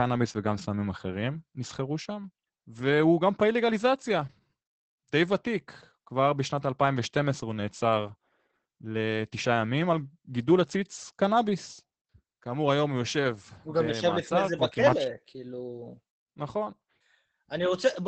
קנאביס וגם סמים אחרים נסחרו שם, והוא גם פעיל לגליזציה, די ותיק, כבר בשנת 2012 הוא נעצר לתשעה ימים על גידול עציץ קנאביס. כאמור היום הוא יושב במעצר, הוא גם יושב לפני זה בכלא, ש... כאילו... נכון. אני רוצה,